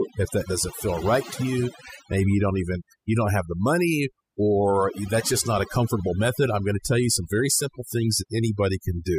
if that doesn't feel right to you, maybe you don't even you don't have the money or that's just not a comfortable method, I'm going to tell you some very simple things that anybody can do.